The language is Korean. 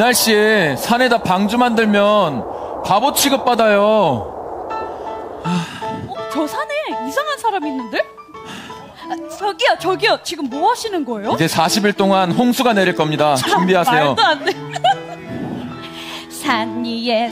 날씨에 산에다 방주 만들면 바보 취급받아요 하... 아, 어, 저 산에 이상한 사람 있는데? 아, 저기요, 저기요. 지금 뭐 하시는 거예요? 이제 40일 동안 홍수가 내릴 겁니다. 준비하세요. 말도 안 돼. 산 위에서